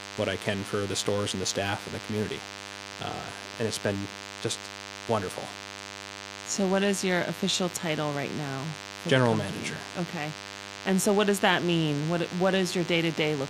what I can for the stores and the staff and the community. Uh, and it's been just wonderful. So, what is your official title right now? General manager. Okay. And so, what does that mean? What What does your day to day look